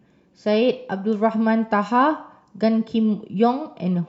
Syed Abdulrahman Taha Gan Kim Yong and